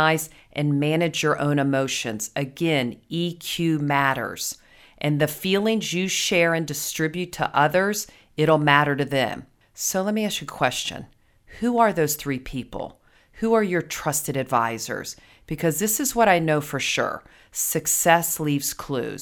and manage your own emotions. Again, EQ matters. And the feelings you share and distribute to others, it'll matter to them. So let me ask you a question Who are those three people? Who are your trusted advisors? Because this is what I know for sure success leaves clues,